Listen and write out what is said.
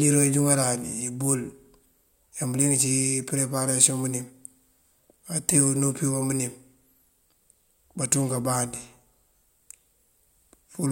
iliroŋ injúŋarani, ibol yaŋ bëliyëng ací përeparasiyoŋ bënim. Á tee unú pëmpëni bënim, banţoŋ kambandí këwël